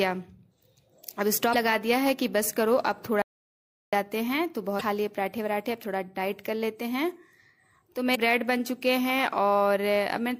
दिया अब स्टॉप लगा दिया है कि बस करो अब थोड़ा जाते हैं तो बहुत खा लिए पराठे वराठे अब थोड़ा डाइट कर लेते हैं तो ब्रेड बन चुके हैं और अब मैंने